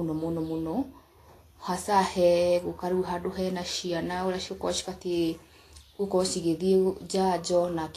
mũno mũno mũno hasa he gũka rĩu handũ hena ciana ũrĩa cigũkorwo cibatiĩ gũkorwo cigĩthiĩ njanjo na